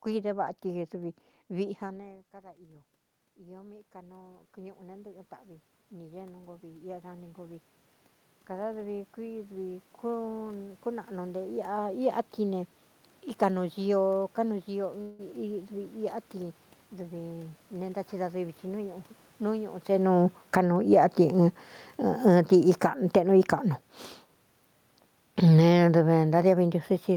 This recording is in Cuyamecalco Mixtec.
kuiide vaꞌa ti dɨvi viꞌi jan ne káda io īō mꞌ kñuꞌu ne ntɨɨꞌɨn taꞌvi ni ñé nú ngo vi ia sani ngo vi kādá dɨvi kuídvi kúnaꞌnu nte iꞌá ti ne íkanuu zio kánuu sio n dvi iꞌá ti dvi ne ntá tsi dadɨvi tī núñꞌu nú ñuꞌu tse nu kanuu iꞌá ti iꞌteꞌnuu i kaꞌnu nedv ntadiaꞌvi ntusí tsíí dɨvi